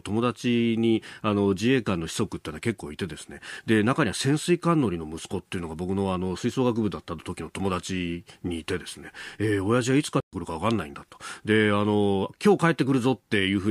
友達に、あの、自衛官の子息ってのは結構いてですね、で、中には潜水艦乗りの息子っていうのが僕のあの、吹奏楽部だった時の友達にいてですね、えー、親父はいつ帰っくるかわかんないんだと。で、あの、今日帰ってくるぞっていうふう